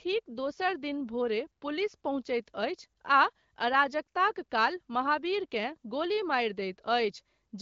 ठीक दोसर दिन भोरे पुलिस पहुँचैत अछि आ अराजकताक काल महाबीरकेँ गोली मारि दैत अछि,